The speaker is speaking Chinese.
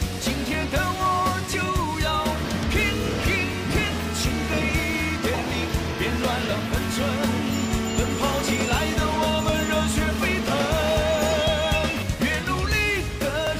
今天的我就要拼拼拼，新的一天里别乱了分寸，奔跑起来的我们热血沸腾。越努力的